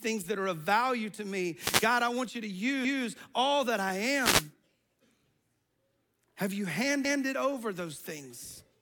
things that are of value to me. God, I want you to use all that I am. Have you handed over those things